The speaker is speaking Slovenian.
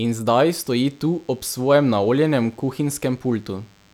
In zdaj stoji tu ob svojem naoljenem kuhinjskem pultu.